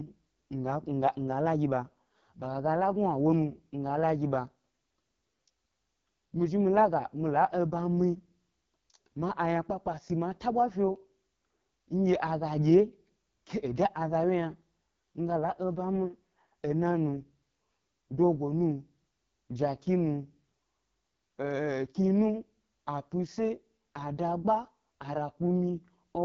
nga nga la gi ɓa, ɓa ga ga la gnuawo nu, mi ga la gi ɓa, mi zhi mi laga mi la eba mi ma aynakpakpa si ma taɓwa fi lo nɗye a ga ɗye ke da azaʻwye yna, mi ga la eba mi, ena nu, dogo nu, jaki nu, e e e nkinu, apise, adagba, arakumyi,